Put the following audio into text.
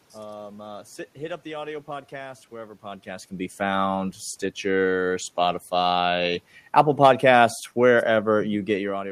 Um, uh, sit, hit up the audio podcast wherever podcasts can be found Stitcher, Spotify, Apple Podcasts, wherever you get your audio